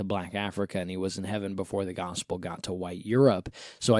to black Africa and he was in heaven before the gospel got to white Europe. So I